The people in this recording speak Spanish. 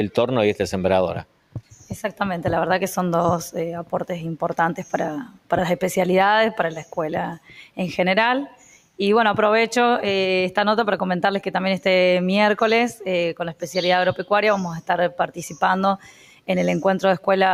el torno y esta sembradora. Exactamente, la verdad que son dos eh, aportes importantes para, las especialidades, para la escuela en general. Y bueno, aprovecho eh, esta nota para comentarles que también este miércoles eh, con la especialidad agropecuaria vamos a estar participando en el encuentro de escuelas